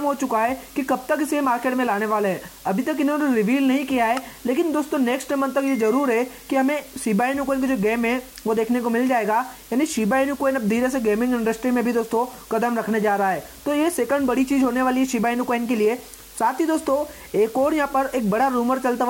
हो चुका है कि कब तक इसे मार्केट में लाने वाले हैं अभी तक इन्होंने रिवील नहीं किया है लेकिन दोस्तों नेक्स्ट मंथ तक ये जरूर है कि हमें शिबा इनुकन की जो गेम है वो देखने को मिल जाएगा यानी शिबा नुकोन अब धीरे से गेमिंग इंडस्ट्री में भी दोस्तों कदम रखने जा रहा है तो ये सेकंड बड़ी चीज़ होने वाली है शिबा नुकोन के लिए साथ ही दोस्तों एक और यहाँ पर एक बड़ा रूमर चलता हुआ